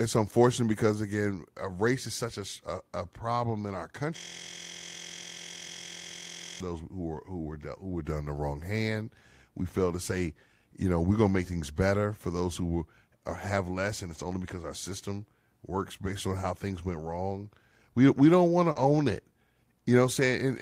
it's unfortunate because again, race is such a, a, a, problem in our country those who were who were who were done the wrong hand. We fail to say, you know, we're gonna make things better for those who were, have less, and it's only because our system works based on how things went wrong. We we don't want to own it, you know. I'm saying and,